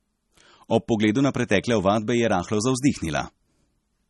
Ob pogledu na pretekle ovadbe je rahlo zavzdihnila.